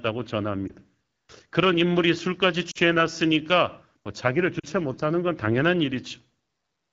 전합니다. 그런 인물이 술까지 취해놨으니까 뭐 자기를 주체 못하는 건 당연한 일이죠.